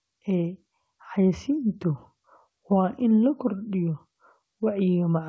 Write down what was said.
ee xayaysiintu waa in la kordhiyo wacyiga